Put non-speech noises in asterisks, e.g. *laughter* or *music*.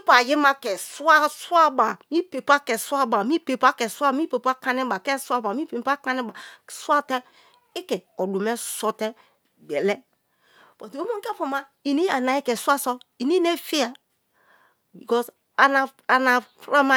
ayi ma ke swa swaba, mi paper ke swaba, mi paper ke swaba, mi paper kaniba ke swaba, mi paper kaniba swate i ke odu me so te bele. But omongiapu ma i ana ye me ke swa so i ine fiya because *unintelligible*